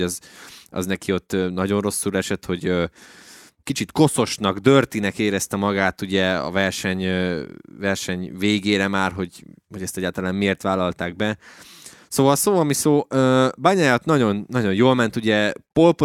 az, az neki ott nagyon rosszul esett, hogy kicsit koszosnak, dörtinek érezte magát ugye a verseny, verseny végére már, hogy, hogy ezt egyáltalán miért vállalták be. Szóval szó, ami szó, Bányáját nagyon, nagyon jól ment, ugye